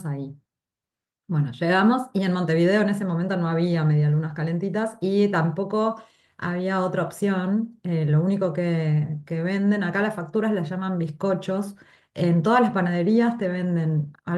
ahí. Bueno, llegamos y en Montevideo en ese momento no había medialunas calentitas y tampoco había otra opción. Eh, lo único que, que venden, acá las facturas las llaman bizcochos. En todas las panaderías te venden